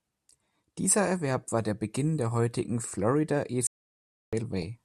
Dieser Erwerb war der Beginn der heutigen "Florida East Railway".